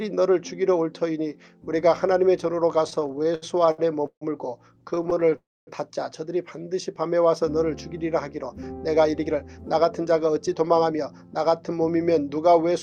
너를 죽이러 올 터이니 우리가 하나님의 전으로 가서 외소 안에 머물고 그 문을 닫자 저들이 반드시 밤에 와서 너를 죽이리라 하기로 내가 이르기를 나 같은 자가 어찌 도망하며 나 같은 몸이면 누가 외소에